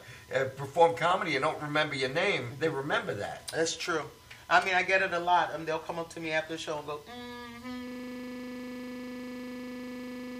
uh, perform comedy and don't remember your name, they remember that. That's true. I mean, I get it a lot, and they'll come up to me after the show and go. Mm-hmm.